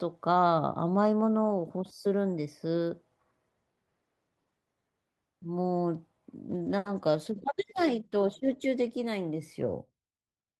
とか甘いものを欲するんです。もう、なんか、そう食べないと集中できないんですよ。